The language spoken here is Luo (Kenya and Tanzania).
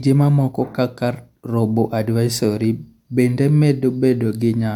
mamoko, kaka robo-advisory, bende medo bedo gi nyak.